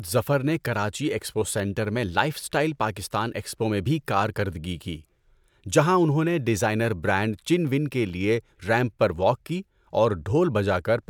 ظفر نے Karachi Expo Centre میں Lifestyle Pakistan Expo میں بھی کارکردگی کی، جہاں انہوں نے ڈیزائنر برانڈ چن ون کے لیے ریمپ پر واک کی اور ڈھول بجا کر